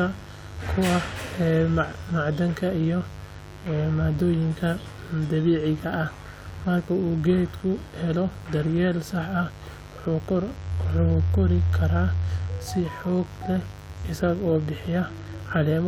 ku ah macdanta iyo maadooyinka dabiiciga ah marka uu geedku helo daryeel sax ah wuxuu kori karaa si xoog leh isagoo bixiya caleemo